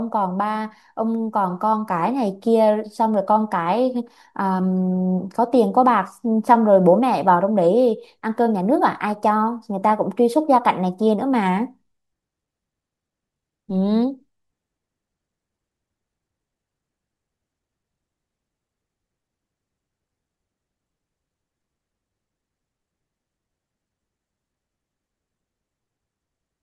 còn ba ông còn con cái này kia xong rồi con cái um, có tiền có bạc xong rồi bố mẹ vào trong đấy ăn cơm nhà nước à ai cho người ta cũng truy xuất gia cảnh này kia nữa mà ừ.